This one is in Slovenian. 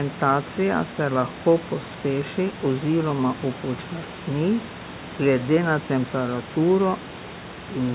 Fermentacija se lahko pospeši oziroma upočasni glede na temperaturo in